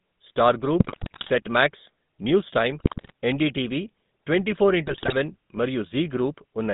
star group, Set Max, News Time, NDTV twenty four into seven మరియు Zee group